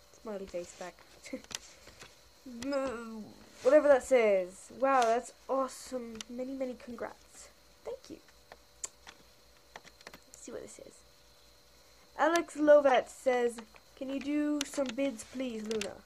Smiley face back. no. Whatever that says. Wow, that's awesome. Many, many congrats. Thank you. Let's see what this is. Alex Lovat says, can you do some bids, please, Luna?